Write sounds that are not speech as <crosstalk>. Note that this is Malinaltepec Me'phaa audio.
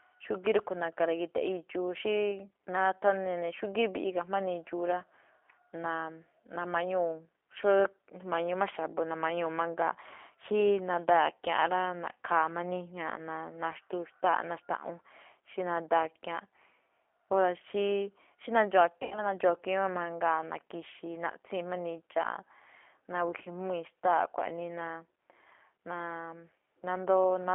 xúgíí rúꞌkhue̱n na̱ka̱ ra̱gi̱da̱ꞌ idxu̱u̱, xí nathane ne̱ xúgíí mbiꞌi ga̱jma̱á nindxu̱u̱ rá. <noise> na̱-nama̱ñuu̱ xó na̱ma̱ñuu máꞌ xa̱bo̱, na̱ma̱ñuu̱ mangaa̱. <noise> xí nadaa a̱kia̱ánꞌ rá, na̱ꞌkha̱a̱ máꞌ nijñáaꞌ, na- naxtuu̱ xtáa, <noise> ná xtaꞌwún, nadaa a̱kia̱ánꞌ. <noise> óra̱ xí, nadxuun a̱kiaa̱nꞌ nadxuun máꞌ akuii̱n mangaa̱, na̱ki̱xii̱ naꞌtsíi̱n jma̱á nindxa̱a̱ꞌ. Na̱wi̱jii̱ jmbii̱ xtáa, xkuaꞌnii <hesitation> nandoo̱